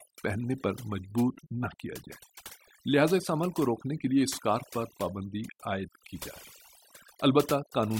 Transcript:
پہننے پر مجبور نہ کیا جائے لہذا اس عمل کو روکنے کے لیے اسکارف پر پابندی عائد کی جا رہی ہے البتہ قانونی